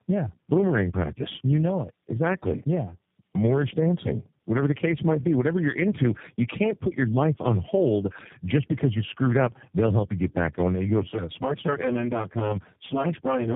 Yeah. Boomerang practice. You know it. Exactly. Yeah. Moorish dancing. Whatever the case might be, whatever you're into, you can't put your life on hold just because you screwed up. They'll help you get back on. You go to uh, smartstartmn.com slash Brian Oak